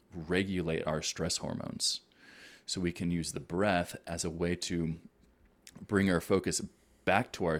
regulate our stress hormones. So we can use the breath as a way to bring our focus back to